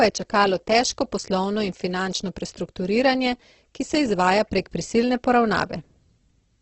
pa je čakalo težko poslovno in finančno prestrukturiranje, ki se izvaja prek prisilne poravnave.